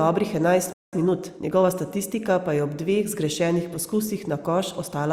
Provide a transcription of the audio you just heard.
dobrih enajst minut, njegova statistika pa je ob dveh zgrešenih poskusih na koš ostala